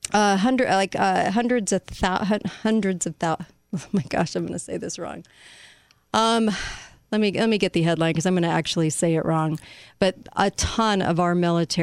Uh, hundred uh, like uh, hundreds of thou- hundreds of thou- Oh my gosh, I'm going to say this wrong. Um, let me let me get the headline because I'm going to actually say it wrong. But a ton of our military